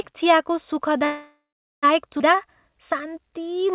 चियाको सुखदायक लिँदा शान्ति